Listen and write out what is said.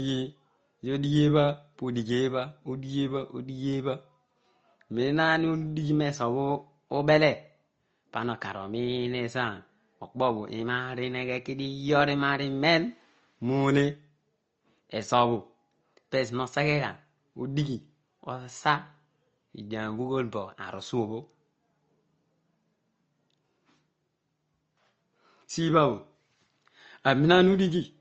obhuleni pana okano nin ezo okpo bho inaar ine ikaor noneyol nole noseghe gha oba nanisu sibhabh aneholo ana udighi